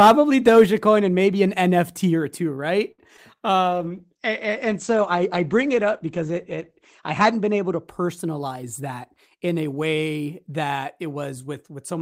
probably Dogecoin and maybe an NFT or two, right? Um, and, and so I, I bring it up because it, it I hadn't been able to personalize that in a way that it was with with someone